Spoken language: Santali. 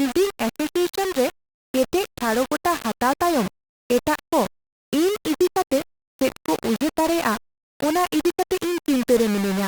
ᱵᱤᱞᱰᱤᱝ ᱮᱥᱳᱥᱤᱭᱮᱥᱚᱱ ᱨᱮ ᱠᱮᱴᱮᱡ ᱴᱷᱟᱲᱚ ᱜᱚᱴᱟ ᱦᱟᱛᱟᱣ ᱛᱟᱭᱚᱢ ᱮᱴᱟᱜ ᱠᱚ ᱤᱧ ᱤᱫᱤ ᱠᱟᱛᱮ ᱪᱮᱫ ᱠᱚ ᱩᱭᱦᱟᱹᱨ ᱫᱟᱲᱮᱭᱟᱜᱼᱟ ᱚᱱᱟ ᱤᱫᱤ ᱠᱟᱛᱮ ᱤᱧ ᱪᱤᱱᱛᱟᱹ ᱨᱮ ᱢᱤᱱᱟᱹᱧᱟ